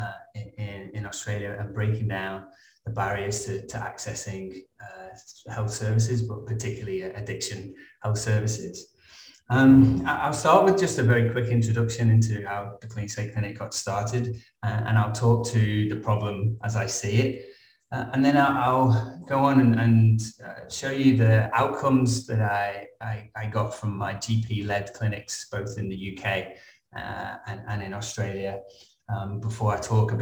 uh, in, in Australia and breaking down the barriers to, to accessing uh, health services, but particularly addiction health services. Um, I'll start with just a very quick introduction into how the Clean Slate Clinic got started, uh, and I'll talk to the problem as I see it. Uh, and then I'll, I'll, go on and, and uh, show you the outcomes that I, I, I got from my GP led clinics, both in the UK uh, and, and, in Australia. Um, before I talk a